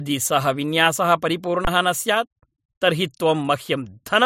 सः विन्यासः परिपूर्णः न स्यात् तर्हि त्वं मह्यं धनं